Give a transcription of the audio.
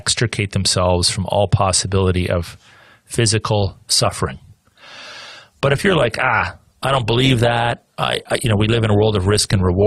extricate themselves from all possibility of physical suffering. But if you're like, ah, I don't believe that. I, I, you know, we live in a world of risk and reward.